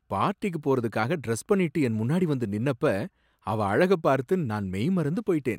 பார்ட்டிக்கு போறதுக்காக டிரஸ் பண்ணிட்டு என் முன்னாடி வந்து நின்னப்ப அவ அழக பார்த்து நான் மெய்மறந்து போயிட்டேன்.